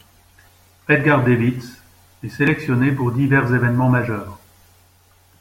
Edgar Davids est sélectionné pour divers évènements majeurs.